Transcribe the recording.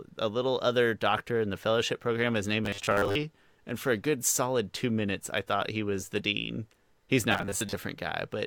a little other doctor in the fellowship program. His name is Charlie, and for a good solid two minutes, I thought he was the dean. He's not; it's a different guy. But